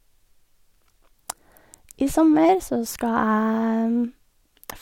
I sommer så skal jeg